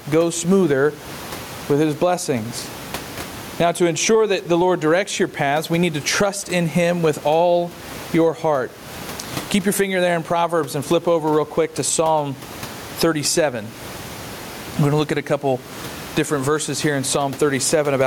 go smoother with his blessings. Now, to ensure that the Lord directs your paths, we need to trust in Him with all your heart. Keep your finger there in Proverbs and flip over real quick to Psalm 37. I'm going to look at a couple different verses here in Psalm 37 about